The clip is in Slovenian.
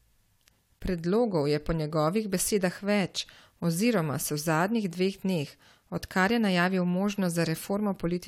Predlogov je po njegovih besedah več oziroma se v zadnjih dveh dneh, odkar je najavil možnosti za reformo